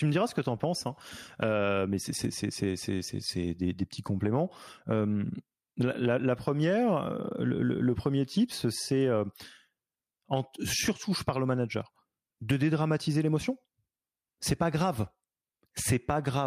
diras ce que tu en penses, hein. euh, mais c'est des, petits compléments. Euh, la, première, le, premier tip c'est surtout je parle au manager, de dédramatiser l'émotion. C'est pas grave c'est pas grave.